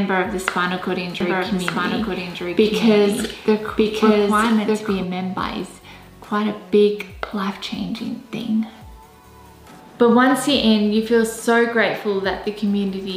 of the spinal cord injury community because the requirement to be a member is quite a big life-changing thing. But once you're in, you feel so grateful that the community